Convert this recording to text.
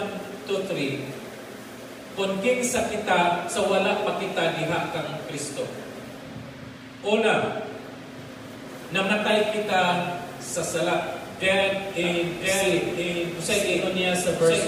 1 to 3 kung kinsa kita sa wala pa kita diha kang Kristo. Una, namatay kita sa sala, dead in sin. Unsay so, ingon niya sa verse